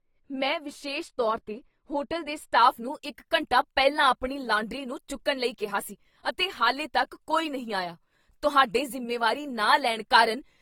ਮੈਂ ਵਿਸ਼ੇਸ਼ ਤੌਰ 'ਤੇ ਹੋਟਲ ਦੇ ਸਟਾਫ ਨੂੰ ਇੱਕ ਘੰਟਾ ਪਹਿਲਾਂ ਆਪਣੀ ਲਾਂਡਰੀ ਨੂੰ ਚੁੱਕਣ ਲਈ ਕਿਹਾ ਸੀ, ਅਤੇ ਹਾਲੇ ਤੱਕ ਕੋਈ ਨਹੀਂ ਆਇਆ। ਤੁਹਾਡੇ ਜ਼ਿੰਮੇਵਾਰੀ ਨਾ ਲੈਣ ਕਾਰਨ